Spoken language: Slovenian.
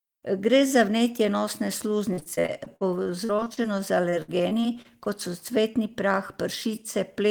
Gre za vnetje nosne sluznice, povzročeno z alergeni, kot so cvetni prah, pršice,